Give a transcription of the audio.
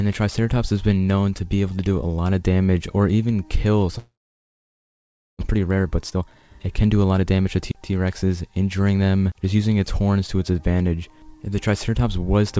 the Triceratops has been known to be able to do a lot of damage or even kill some pretty rare, but still, it can do a lot of damage to T-Rexes, injuring them, just using its horns to its advantage. If the Triceratops was to